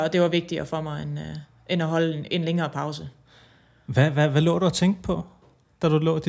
det var vigtigere for mig, end, øh, end at holde en, en længere pause. Hvad, hvad, hvad lå du at tænke på, da du lå de